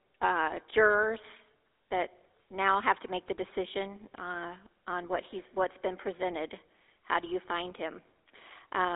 uh, jurors that now have to make the decision uh, on what he's what's been presented, how do you find him?